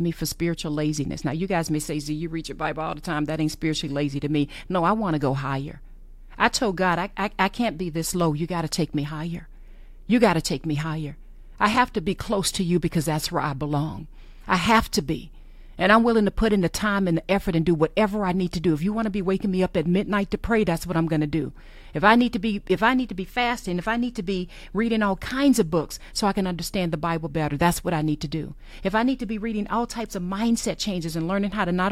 me for spiritual laziness. Now, you guys may say, Z, you read your Bible all the time. That ain't spiritually lazy to me. No, I want to go higher. I told God, I, I, I can't be this low. You got to take me higher. You got to take me higher. I have to be close to you because that's where I belong. I have to be. And I'm willing to put in the time and the effort and do whatever I need to do. If you want to be waking me up at midnight to pray, that's what I'm going to do. If I need to be if I need to be fasting, if I need to be reading all kinds of books so I can understand the Bible better, that's what I need to do. If I need to be reading all types of mindset changes and learning how to not